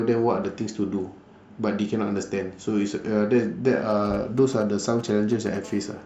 them what are the things to do but they cannot understand so it's uh that that are those are the some challenges that I face ah